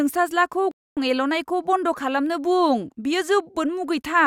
नोंसाज्लाखौ एल'नायखौ बन्द खालामनो बुं। बेयो जोबोद मुगैथाव!